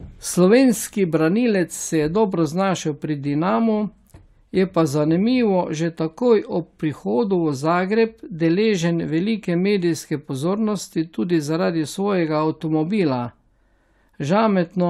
Slovenski branilec se je dobro znašel pri Dinamu, je pa zanimivo že takoj ob prihodu v Zagreb deležen velike medijske pozornosti tudi zaradi svojega avtomobila, žametno